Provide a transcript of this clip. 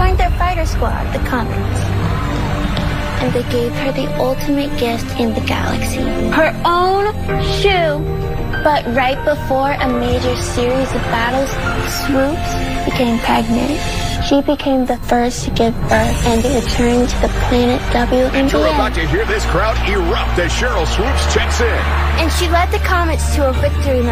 joined their fighter squad, the Comets. and they gave her the ultimate gift in the galaxy, her own Shoe! But right before a major series of battles, Swoopes became pregnant. She became the first to give birth and returned to the planet W. And you're about to hear this crowd erupt as Sheryl Swoopes checks in. And she led the Comets to a victory in the